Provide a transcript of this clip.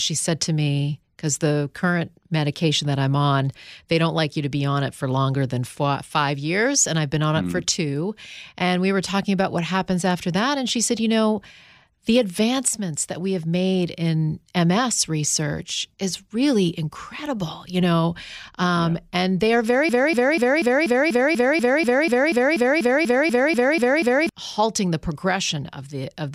she said to me, because the current medication that I'm on, they don't like you to be on it for longer than four, five years. And I've been on mm. it for hmm. two. And we were talking about what happens after that. And she said, you know, the advancements that we have made in MS research is really incredible, you know. Um, yeah. And they are very halting the progression of the of